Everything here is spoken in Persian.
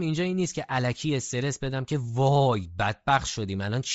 اینجا این نیست که علکی استرس بدم که وای بدبخت شدیم الان